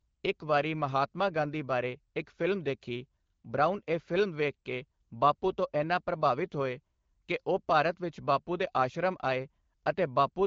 ਇੱਕ ਵਾਰੀ ਮਹਾਤਮਾ ਗਾਂਧੀ ਬਾਰੇ ਇੱਕ ਫਿਲਮ ਦੇਖੀ, ਬ੍ਰਾਉਨ ਇਹ ਫਿਲਮ ਵੇਖ ਕੇ ਬਾਪੂ ਤੋਂ ਏਨਾ ਪ੍ਰਭਾਵਿਤ ਹੋਏ ਕਿ ਉਹ ਭਾਰਤ ਵਿੱਚ ਬਾਪੂ ਦੇ ਆਸ਼ਰਮ ਆਏ ਅਤੇ ਬਾਪੂ